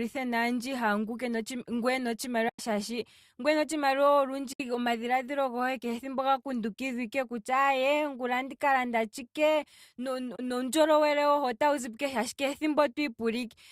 nohaangu ena otshimaliwa, shaashi ngweena otshimaliwa olundji oamdhilaadhilo gohe shaa thimbo oga kundu kidhwa ike kutya aye ngula andika landa tshike, nuundjolowele otawu zipo ike shaashi shaathimbo otwiipula ike,